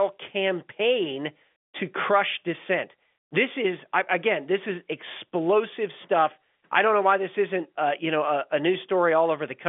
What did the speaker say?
campaign to crush dissent. This is, again, this is explosive stuff. I don't know why this isn't, uh, you know, a, a news story all over the